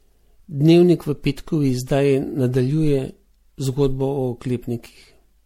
Dnevnik v petkovi izdaji nadaljuje zgodbo o oklepnikih.